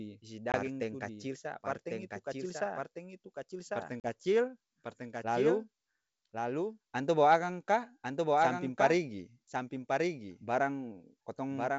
isi daging tu di parteng kacil sa. Parteng itu kacil sa, parteng kacil, lalu antua bawa akang ka samping parigi, barang kotong